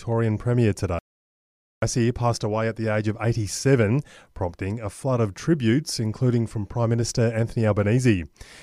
Victorian Premier today. Barassi passed away at the age of 87, prompting a flood of tributes, including from Prime Minister Anthony Albanese.